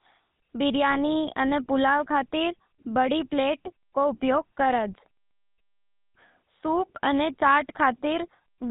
सूप अने पुलाव बनावै है। फ्राई पैन में तेल में तलावै है, अने गहरी कड़ाही में डीप फ्राइंग कर